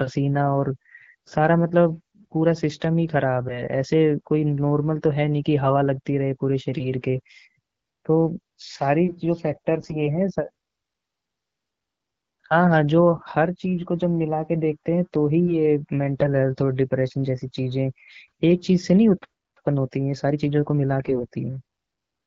पसीना और सारा मतलब पूरा सिस्टम ही खराब है ऐसे कोई नॉर्मल तो है नहीं कि हवा लगती रहे पूरे शरीर के तो सारी जो फैक्टर्स ये हैं स- हाँ हाँ जो हर चीज को जब मिला के देखते हैं तो ही ये मेंटल हेल्थ और डिप्रेशन जैसी चीजें एक चीज से नहीं उत्पन्न होती हैं ये सारी चीजों को मिला के होती हैं